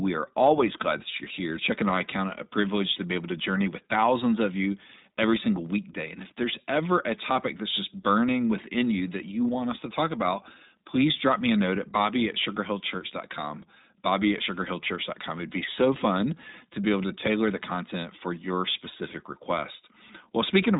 We are always glad that you're here. Chuck and I count it a privilege to be able to journey with thousands of you every single weekday. And if there's ever a topic that's just burning within you that you want us to talk about, please drop me a note at bobby at sugarhillchurch.com. Bobby at sugarhillchurch.com. It'd be so fun to be able to tailor the content for your specific request. Well, speaking of